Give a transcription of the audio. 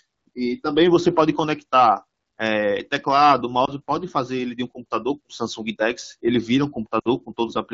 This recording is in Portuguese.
E também você pode conectar é, teclado, mouse, pode fazer ele de um computador com Samsung Dex, ele vira um computador com todos os